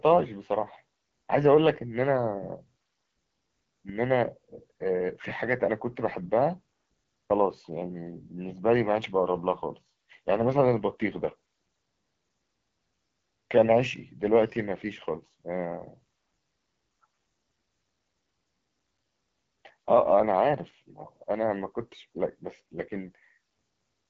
جربتهاش بصراحه عايز اقول لك ان انا ان انا آه، في حاجات انا كنت بحبها خلاص يعني بالنسبه لي ما عادش بقرب لها خالص يعني مثلا البطيخ ده كان عشقي دلوقتي ما فيش خالص اه, آه آه، انا عارف ما- انا ما كنتش لا بس لكن